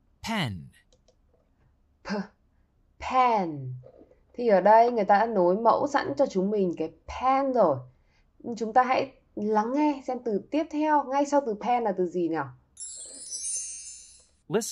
Pen. P. Pen. Thì ở đây người ta đã nối mẫu sẵn cho chúng mình cái pen rồi. Chúng ta hãy Lắng nghe xem từ tiếp theo ngay sau từ pen là từ gì nào.